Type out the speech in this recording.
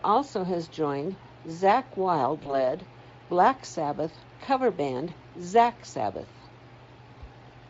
also has joined Zakk Wylde-led Black Sabbath cover band Zakk Sabbath.